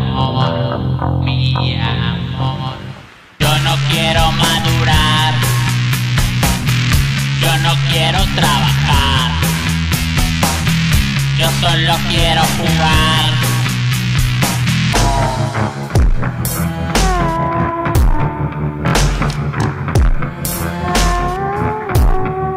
amor, mi amor. Yo no quiero madurar. Yo no quiero trabajar. Yo solo quiero jugar.